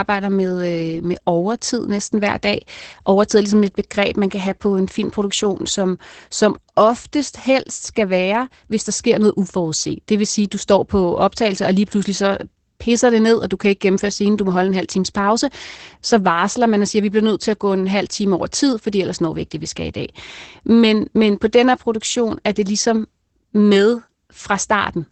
arbejder med, øh, med overtid næsten hver dag. Overtid er ligesom et begreb, man kan have på en filmproduktion, som, som oftest helst skal være, hvis der sker noget uforudset. Det vil sige, du står på optagelse, og lige pludselig så pisser det ned, og du kan ikke gennemføre scenen, du må holde en halv times pause, så varsler man og siger, at vi bliver nødt til at gå en halv time over tid, fordi ellers når vi ikke det, vi skal i dag. Men, men på den her produktion er det ligesom med fra starten.